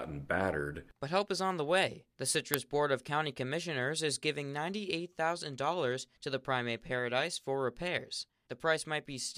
gotten battered. But help is on the way. The Citrus Board of County Commissioners is giving $98,000 to the Primate Paradise for repairs. The price might be